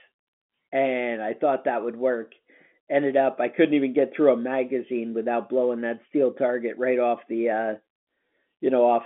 and I thought that would work. Ended up, I couldn't even get through a magazine without blowing that steel target right off the, uh, you know, off